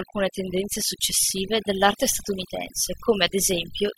alcune tendenze successive dell'arte statunitense come ad esempio